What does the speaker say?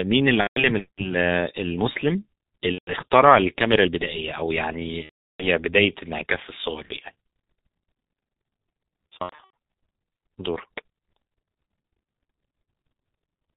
مين العالم ال- المسلم اللي اخترع الكاميرا البدائية أو يعني هي بداية انعكاس الصور يعني صح دورك